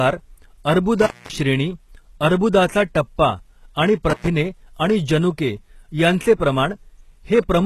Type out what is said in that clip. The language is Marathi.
अर्बुदाची श्रेणी, अर्बुदाचा टप्पा, आणि प्रथिने आणि जनुके यांचे प्रमाण हे प्रमुख